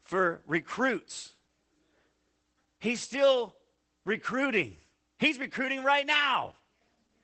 for recruits. He's still recruiting. He's recruiting right now.